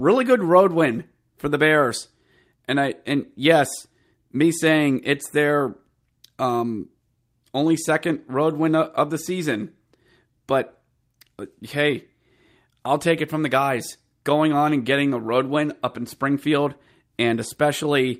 really good road win for the Bears. And I and yes, me saying it's their um, only second road win of the season. But uh, hey, I'll take it from the guys going on and getting a road win up in Springfield, and especially